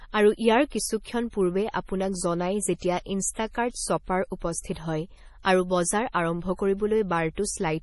আৰু ইয়াৰ কিছুক্ষণ পূৰ্বে আপোনাক জনাই যেতিয়া ইনষ্টাকাৰ্ট শ্ব'পাৰ উপস্থিত হয় আৰু বজাৰ আৰম্ভ কৰিবলৈ বাৰটো শ্লাইড